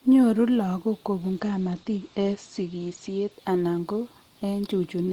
Nyoru lagok kobun kamatik en sigisiet anan ko en chuchunet